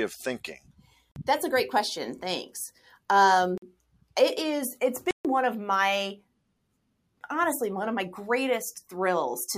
of thinking that's a great question thanks um, it is it's been one of my honestly one of my greatest thrills to